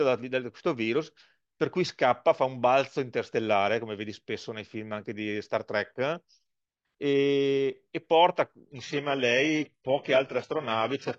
da, da questo virus, per cui scappa, fa un balzo interstellare, come vedi spesso nei film anche di Star Trek, e, e porta insieme a lei poche altre astronavi